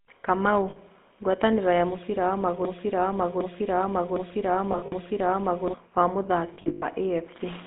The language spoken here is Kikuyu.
Kamau: gwatanĩro ya mũbira wa magũrũ wa mũthaki wa AFC